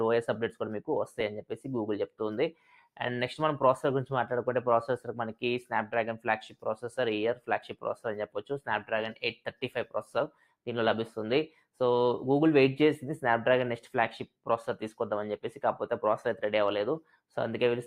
OS updates కూడా మీకు వస్తాయి అని చెప్పేసి గూగుల్ చెప్తుంది అండ్ నెక్స్ట్ మనం ప్రాసెసర్ గురించి మాట్లాడుకుంటే ప్రాసెసర్ మనకి Snapdragon flagship processor year flagship processor అని చెప్పొచ్చు Snapdragon eight thirty five processor దీనిలో లభిస్తుంది సో గూగుల్ వెయిట్ చేసింది స్నాప్డ్రాగన్ నెక్స్ట్ ఫ్లాగ్షిప్ ప్రాసెసర్ తీసుకొద్దామని చెప్పేసి కాకపోతే ప్రాసెసర్ అయితే రెడీ అవ్వలేదు సో అందుకే వీళ్ళు